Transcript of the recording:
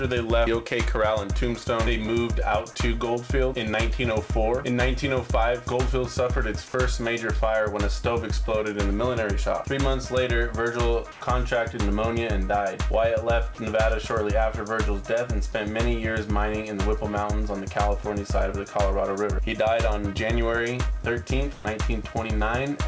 they left the OK Corral and Tombstone, they moved out to Goldfield in 1904. In 1905, Goldfield suffered its first major fire when a stove exploded in the millinery shop. Three months later, Virgil contracted pneumonia and died. Wyatt left Nevada shortly after Virgil's death and spent many years mining in the Whipple Mountains on the California side of the Colorado River. He died on January 13, 1929